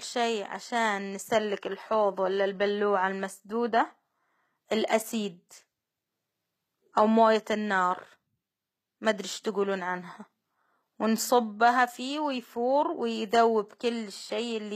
شي عشان نسلك الحوض ولا البلوعة المسدودة، الأسيد أو موية النار، مدري إيش تقولون عنها، ونصبها فيه ويفور ويذوب كل الشي اللي